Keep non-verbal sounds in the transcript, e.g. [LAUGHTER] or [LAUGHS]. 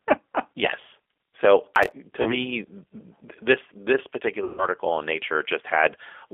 [LAUGHS] yes. So I, to me, this this particular article in Nature just had